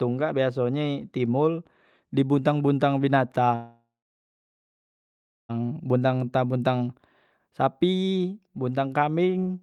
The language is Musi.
kak biasonye timbul di buntang buntang binatang buntang entah buntang sapi, buntang kambeng,